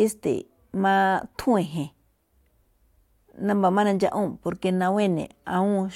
esteeꞌ maꞌthúu̱n e̱je̱n. Wámba̱ máꞌ nandxaꞌwúu̱n, porke nawán ene̱ awúun